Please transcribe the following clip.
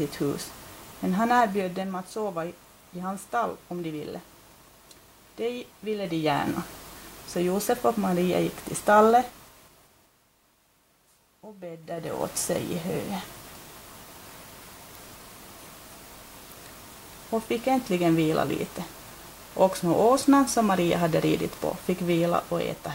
sitt hus, men han erbjöd dem att sova i hans stall om de ville. Det ville de gärna, så Josef och Maria gick till stallet och bäddade åt sig i hö. Hon fick äntligen vila lite. Och små åsnan som Maria hade ridit på fick vila och äta